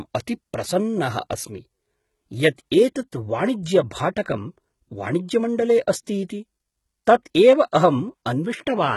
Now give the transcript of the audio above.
अतिप्रसन्नः अस्मि यत् एतत् वाणिज्यभाटकं वाणिज्यमण्डले अस्ति इति, तत् एव अहम् अन्विष्टवान्।